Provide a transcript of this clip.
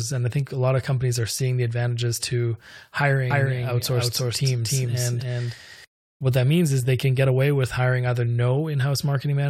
and i think a lot of companies are seeing the advantages to hiring outsourced teams and what that means is they can get away with hiring either no in-house marketing